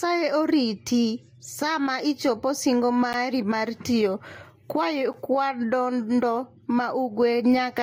Nyasaye oriti sama ichopo singo mari mar tayo Kyadondo ma Ugwe nyaka